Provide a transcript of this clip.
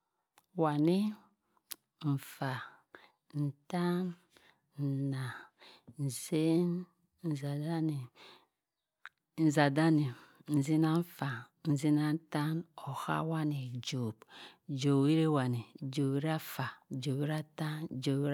Wani nfha nnah nzhien nzhazhani nzheinanfah nzheinantaan ohkawani jobe jowhiriwani jowhira jowhirattaan jowhiraan